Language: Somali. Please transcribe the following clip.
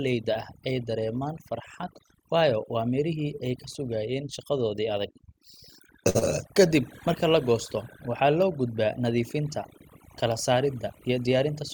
beeraleyda ah ay dareemaan farxad, waayo waa mirihii ay ka sugayeen shaqadoodii adag. Kadib marka la goosto, waxaa loo gudbaa nadiifinta, kala saaridda, iyo diyaarinta